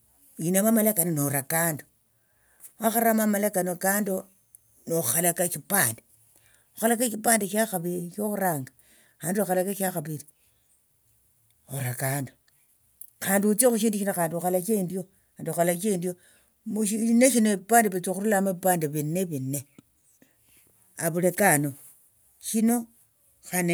ohiniamo amala kano nora kando wakharamo amala kano kando nokhalaka eshipande wakhalaka eshipande shakhavi shokhuranga khandi okhalache shakhaviri ora kando khandi otsie khushindi shino khandi okhalache endio khandi okhalache endio mushine shino evipande vitsa okhurulamo evipande vine vine avuleka hano shino khande